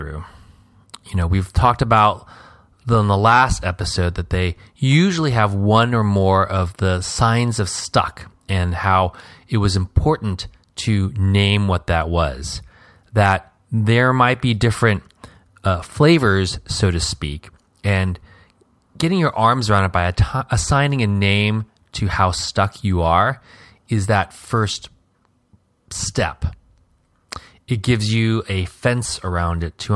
You know, we've talked about in the last episode that they usually have one or more of the signs of stuck and how it was important to name what that was. That there might be different uh, flavors, so to speak, and getting your arms around it by assigning a name to how stuck you are is that first step it gives you a fence around it to